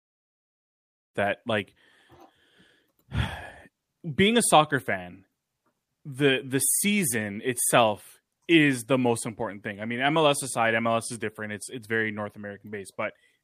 find about this whole thing is that like being a soccer fan, the the season itself is the most important thing. I mean, MLS aside, MLS is different. It's it's very North American based, but